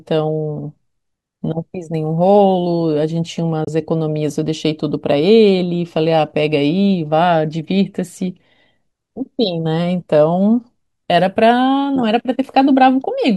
Então, não fiz nenhum rolo, a gente tinha umas economias, eu deixei tudo pra ele, falei, ah, pega aí, vá, divirta-se. Enfim, né? Então, era pra, não era pra ter ficado bravo comigo,